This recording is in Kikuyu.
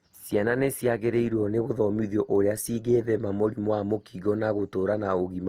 Ciana nĩ ciagĩrĩirũo nĩ gũthomitho ũrĩa cingĩthema mũrimũ wa mũkingo na gũtũra na ũgima